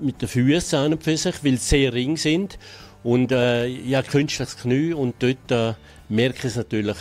mit den Füßen weil sie sehr ring sind. Und äh, ich habe künstliches Knie und dort äh, merke ich es natürlich